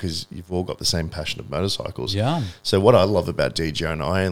because you've all got the same passion of motorcycles. Yeah. So what I love about DGR, and I